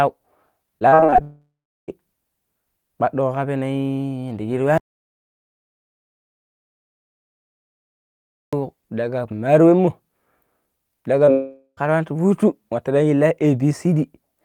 lau, lau ma wei battaƙo ka benoi yamda shiri yuwani karatu daƙa maro ya we daƙa kara wani ta futtu watu inlani ABCD